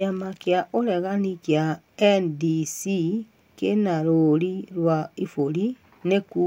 Kĩama kĩa ũregani kĩa NDC kĩna rũũri rwa iburi, nĩ